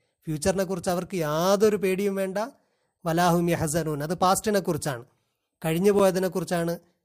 ഫ്യൂച്ചറിനെ കുറിച്ച് അവർക്ക് യാതൊരു പേടിയും വേണ്ട വലാഹും യഹസനൂൻ അത് പാസ്റ്റിനെ കുറിച്ചാണ് കഴിഞ്ഞു പോയതിനെക്കുറിച്ചാണ്